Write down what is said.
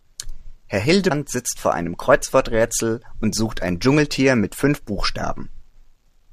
Herr Hildebrand sitzt vor einem Kreuzworträtsel und sucht ein Dschungeltier mit fünf Buchstaben.